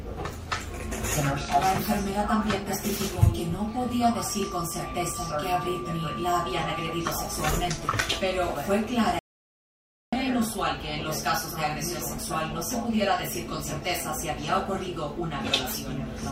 La enfermera también testificó que no podía decir con certeza que a Britney la habían agredido sexualmente, pero fue clara era inusual que en los casos de agresión sexual no se pudiera decir con certeza si había ocurrido una violación.